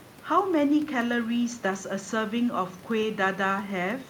how many calories does a serving of kueh dadar have